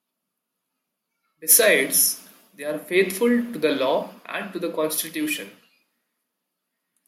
Besides, they are faithful to the law and to the constitution.